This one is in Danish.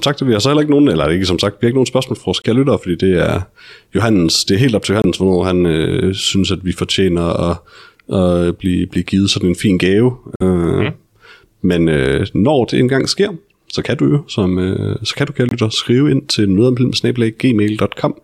sagt, vi har så heller ikke nogen, eller ikke som sagt, vi har ikke nogen spørgsmål for os kære lyttere, fordi det er Johannes, det er helt op til Johannes, hvornår han øh, synes, at vi fortjener at, at blive, blive givet sådan en fin gave. Øh, mm. Men øh, når det engang sker, så kan du jo, som, øh, så kan du, kære lytter, skrive ind til mødermfilmsnabelag.gmail.com